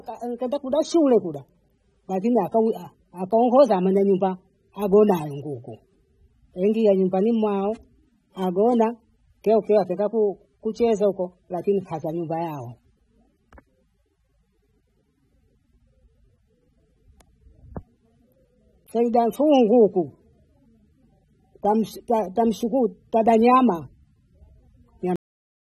aka- akaenda kuda shule kuda lakini akawie akaongoza mwenye nyumba agwenayo nguku aingia anyumbani mwao, agoma kila ukweo akienda ku- kucheza huko lakini haza nyumba yao. Faida ya utule nguku tamsh tamshkuu tabanyama, nyama nguku,